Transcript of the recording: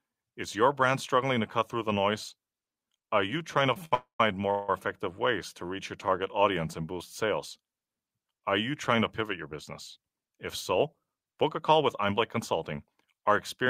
is your brand struggling to cut through the noise? Are you trying to find more effective ways to reach your target audience and boost sales? Are you trying to pivot your business? If so, book a call with Einblick Consulting. Our experienced